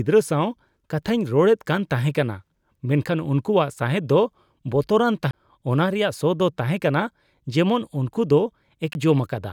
ᱜᱤᱫᱨᱟᱹ ᱥᱟᱣ ᱠᱟᱛᱷᱟᱧ ᱨᱚᱲᱮᱫ ᱠᱟᱱ ᱛᱟᱦᱮᱠᱟᱱᱟ ᱢᱮᱱᱠᱷᱟᱱ ᱩᱝᱠᱩᱣᱟᱜ ᱥᱟᱸᱦᱮᱫ ᱫᱚ ᱵᱚᱛᱚᱨᱟᱱ ᱾ ᱚᱱᱟ ᱨᱮᱭᱟᱜ ᱥᱚ ᱫᱚ ᱛᱟᱦᱮᱠᱟᱱᱟ ᱡᱮᱢᱚᱱ ᱩᱝᱠᱩ ᱫᱚ ᱮᱠᱮᱱ ᱡᱚᱢ ᱟᱠᱟᱫᱟ ᱾